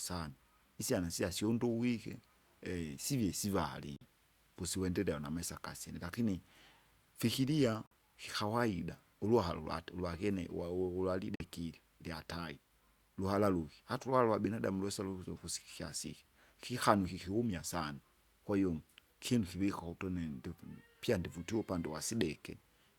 sana, isyanasire syonduwike sivie sivari, posiwendelea namisa akasyene lakini, fikiria kikawaida, iluhara ulwate- ulwakyene uwa- uwa- uwalwa lidekire lyatai, luhara luki, hata ulwalwa ulwabinadamu lwesa lusi- lukusikaikiasi iki. Kikanu ikikiumia sana, kwahiyo ikyinu kivika utumi- ndivi pya ndivitua upande wasideke,